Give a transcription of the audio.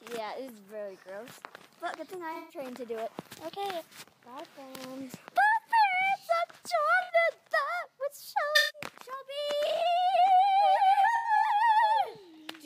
yeah, it's very gross. But good thing I am trained to do it. Okay, bye friends. Bye friends! I'm Jordan and that with Shelby. Shelby!